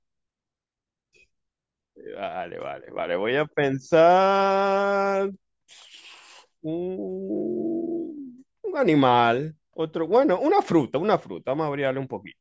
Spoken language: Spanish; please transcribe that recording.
Vale, vale, vale, voy a pensar un, un animal, otro, bueno, una fruta, una fruta, vamos a abrirle un poquito.